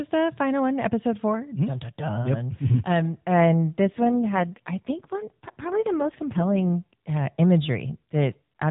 was the final one, episode 4 mm-hmm. Dun dun dun. Yep. um, and this one had, I think, one probably the most compelling uh, imagery that out